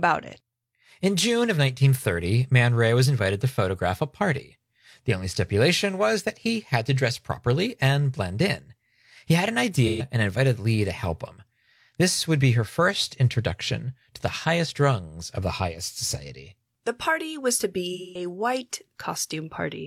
about it. In June of 1930, Man Ray was invited to photograph a party. The only stipulation was that he had to dress properly and blend in. He had an idea and invited Lee to help him. This would be her first introduction to the highest rungs of the highest society. The party was to be white costume party.